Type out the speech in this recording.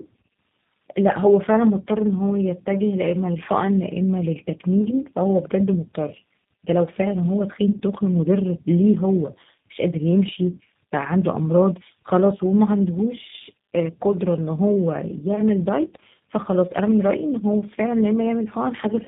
لا هو فعلا مضطر ان هو يتجه لا اما للحقن لا اما للتكميم فهو بجد مضطر ده لو فعلا هو تخين تخن مضر ليه هو مش قادر يمشي بقى عنده امراض خلاص وما عندهوش آه، قدرة ان هو يعمل دايت فخلاص انا من رأيي ان هو فعلا لا اما يعمل حقن حاجة